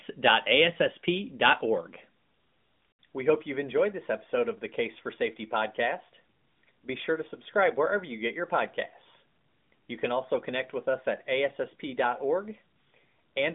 safetyfocus.assp.org. We hope you've enjoyed this episode of the Case for Safety podcast. Be sure to subscribe wherever you get your podcasts. You can also connect with us at ASSP.org and